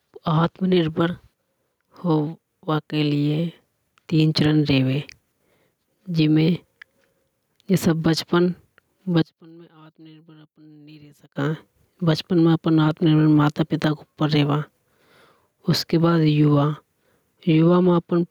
आत्मनिर्भर होबा के लिए तीन चरण रेवे जीमे जैसे बचपन बचपन में अपन आत्मनिर्भर नि रह सका बचपन में अपन आत्मनिर्भर माता पिता के ऊपर रेवा। उसके बाद युवा युवा में अपन